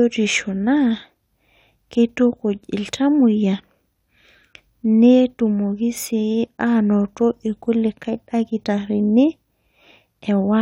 biotisho. naa kitukuj iltamoyia. netumoki sii aanoto ilkulikae kitarikni